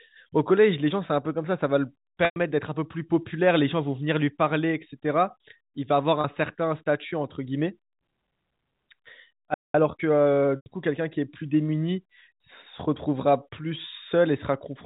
Au collège, les gens, c'est un peu comme ça, ça va le permettre d'être un peu plus populaire, les gens vont venir lui parler, etc. Il va avoir un certain statut, entre guillemets, alors que, euh, coup, quelqu'un qui est plus démuni se retrouvera plus seul et sera